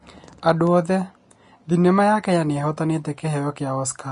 Andũ othe: Thenema ya Kenya nĩihotanĩte kĩheo gĩa Oscars